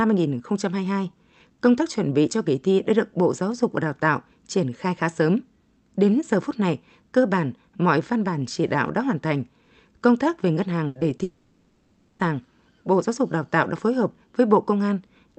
năm 2022. Công tác chuẩn bị cho kỳ thi đã được Bộ Giáo dục và Đào tạo triển khai khá sớm. Đến giờ phút này, cơ bản mọi văn bản chỉ đạo đã hoàn thành. Công tác về ngân hàng đề thi sàng. Bộ Giáo dục Đào tạo đã phối hợp với Bộ Công an